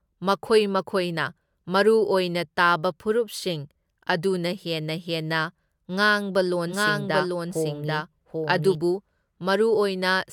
ꯃꯈꯣꯏ ꯃꯈꯣꯏꯅ ꯃꯔꯨꯑꯣꯏꯅ ꯇꯥꯕ ꯐꯨꯔꯨꯞꯁꯤꯡ ꯑꯗꯨꯅ ꯍꯦꯟꯅ ꯍꯦꯟꯅ ꯉꯥꯡꯕ ꯂꯣꯟꯁꯤꯡꯗ ꯍꯣꯡꯏ ꯑꯗꯨꯕꯨ ꯃꯔꯨꯑꯣꯏꯅ